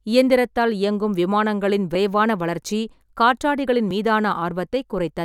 இயந்திரத்தால் இயங்கும் விமானங்களின் விரைவான வளர்ச்சி காற்றாடிகளின் மீதான ஆர்வத்தைக் குறைத்தது.